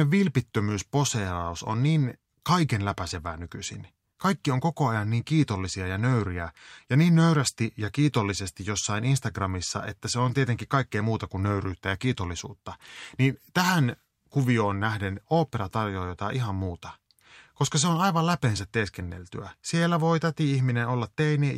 vilpittömyys poseeraus on niin kaiken läpäisevää nykyisin. Kaikki on koko ajan niin kiitollisia ja nöyriä, ja niin nöyrästi ja kiitollisesti jossain Instagramissa, että se on tietenkin kaikkea muuta kuin nöyryyttä ja kiitollisuutta. Niin tähän kuvioon nähden opera tarjoaa jotain ihan muuta – koska se on aivan läpeensä teeskenneltyä. Siellä voi täti ihminen olla teini